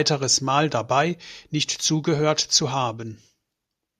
weiteres Mal dabei, nicht zugehört zu haben.